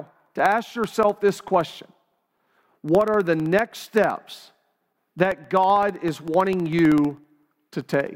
to ask yourself this question What are the next steps that God is wanting you to take?